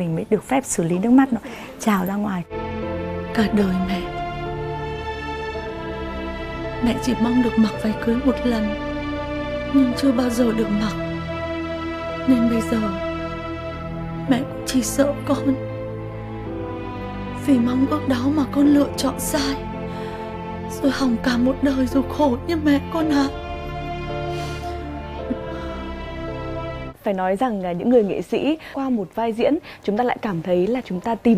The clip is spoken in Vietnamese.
mình mới được phép xử lý nước mắt nó trào ra ngoài cả đời mẹ mẹ chỉ mong được mặc váy cưới một lần nhưng chưa bao giờ được mặc nên bây giờ mẹ cũng chỉ sợ con vì mong ước đó mà con lựa chọn sai Rồi hỏng cả một đời dù khổ như mẹ con ạ à. phải nói rằng những người nghệ sĩ qua một vai diễn chúng ta lại cảm thấy là chúng ta tìm